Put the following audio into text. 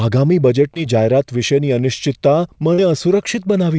આગામી બજેટની જાહેરાત વિષેની અનિશ્ચિતતા મને અસુરક્ષિત બનાવી